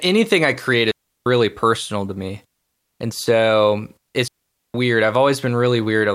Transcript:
anything I create is really personal to me. And so it's weird. I've always been really weird